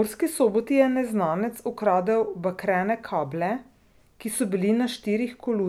Murski Soboti je neznanec ukradel bakrene kable, ki so bili na štirih